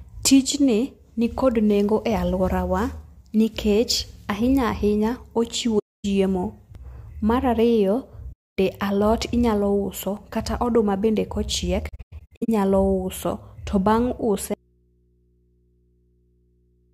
Tijni nikod nengo e alworawa. Nikech ahinya ahinya, ochiwo chiemo. Mar ariyo, bende alot inyalo uso, kata oduma bende kochiek inyalo uso. To bang' use,